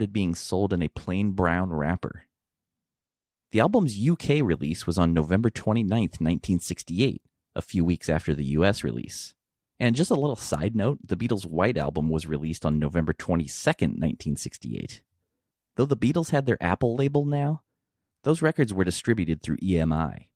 being sold in a plain brown wrapper. The album's UK release was on November 29, 1968, a few weeks after the US release. And just a little side note, the Beatles' White Album was released on November 22, 1968. Though the Beatles had their Apple label now, those records were distributed through EMI.